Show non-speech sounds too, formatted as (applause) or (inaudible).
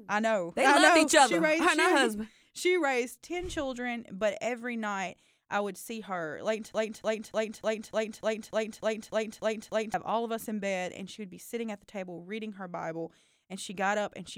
I know they I know. each other. She raised, her husband. (laughs) She raised ten children, but every night I would see her late into have all of us in bed, and she would be sitting at the table reading her Bible. And she got up and she